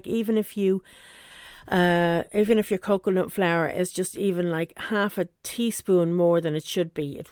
even if you uh, even if your coconut flour is just even like half a teaspoon more than it should be, it